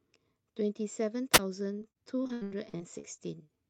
twenty seven thousand two hundred and sixteen